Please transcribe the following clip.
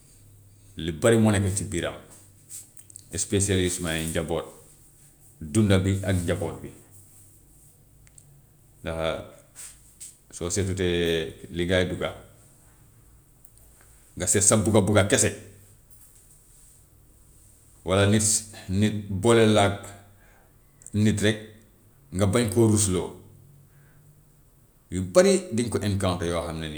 Lu bëri moo nekk si biiram especially sumay njaboot, dund bi ak njaboot bi, ndax soo seetutee li ngay dugga, nga seet sa bugga bugga kese, walla nit nit boole la ak nit rek nga bañ koo rusloo, yu bari dinga ko encompt yoo xam ne